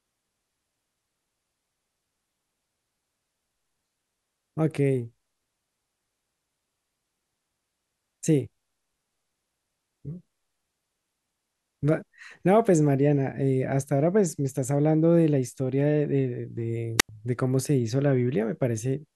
ok, sí. Va- No, pues Mariana, eh, hasta ahora pues me estás hablando de la historia de, de- de- de cómo se hizo la Biblia, me parece